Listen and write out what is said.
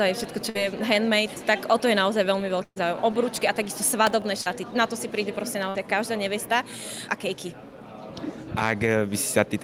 všetko, čo je handmade, tak o to je naozaj veľmi veľký záujem. Obručky a takisto svadobné šaty, na to si príde proste naozaj každá nevesta a kejky. Ak eh, by si sa ty